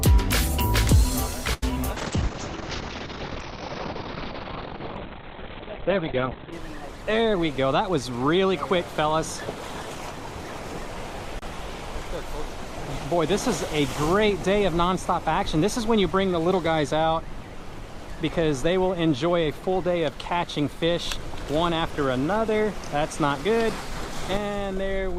There we go. There we go. That was really quick, fellas. Boy, this is a great day of nonstop action. This is when you bring the little guys out because they will enjoy a full day of catching fish one after another. That's not good. And there we